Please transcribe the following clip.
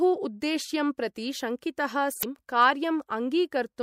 उद्देश्यं प्रति शङ्कितः कार्यम् अङ्गीकर्तुम्